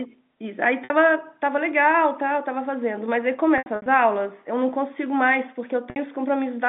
isso, aí tava, tava legal, tá eu tava fazendo. Mas aí começa as aulas, eu não consigo mais, porque eu tenho os compromissos da